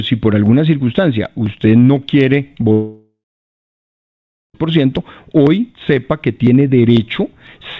si por alguna circunstancia usted no quiere 2%, hoy sepa que tiene derecho